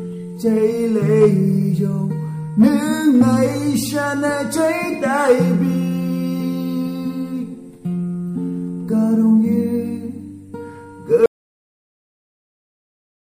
Cháy lệ dầu Nữ ngày xa nè cháy đại bi Cả đông như Cơ